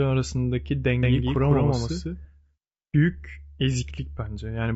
arasındaki dengeyi kuramaması büyük eziklik bence. Yani